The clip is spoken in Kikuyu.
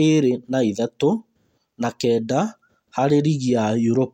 ĩĩrĩ na ithatũ na kenda harĩ rigi ya Europa